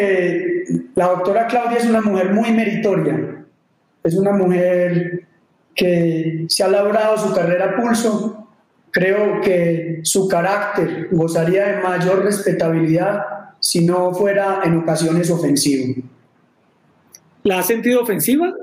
que la doctora Claudia es una mujer muy meritoria, es una mujer que se ha labrado su carrera pulso, Creo que su carácter gozaría de mayor respetabilidad si no fuera en ocasiones ofensivo. ¿La ha sentido ofensiva?